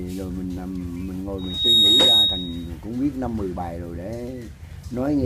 rồi mình uh, mình ngồi mình suy nghĩ ra thành cũng biết năm mười bài rồi để nói nghe